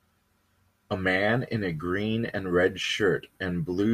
A man in a green and red shirt and blue